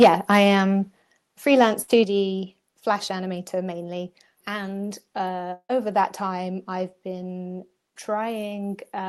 yeah, I am freelance 2D Flash animator mainly. And uh, over that time, I've been trying